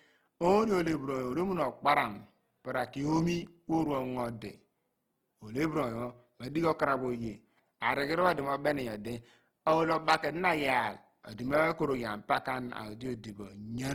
ooni olephiri oony orumun okparam po ra ki omi ku aru ongo odi olephiri oony pho ma dighi okaraph oye arighiri pho odi mo beni nyodi mo oloom oba ku edi na aghi aal odi ma koroghian paka na odi odigho yinam